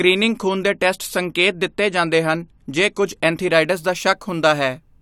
Screening ਖੂਨ ਦੇ test ਸੰਕੇਤ ਦਿੱਤੇ ਜਾਂਦੇ ਹਨ ਜੇ ਕੁੱਝ ਐਂਥੀਰਾਈਡਜ਼ ਦਾ ਸ਼ੱਕ ਹੁੰਦਾ ਹੈ।